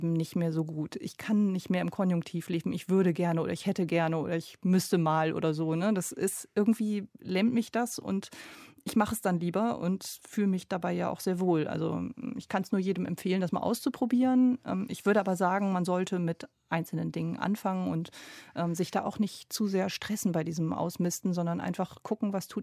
nicht mehr so gut. Ich kann nicht mehr im Konjunktiv leben. Ich würde gerne oder ich hätte gerne oder ich müsste mal oder so. Ne? Das ist irgendwie lähmt mich das und ich mache es dann lieber und fühle mich dabei ja auch sehr wohl. Also mm, ich kann es nur jedem empfehlen, das mal auszuprobieren. Ähm, ich würde aber sagen, man sollte mit einzelnen Dingen anfangen und ähm, sich da auch nicht zu sehr stressen bei diesem Ausmisten, sondern einfach gucken, was tut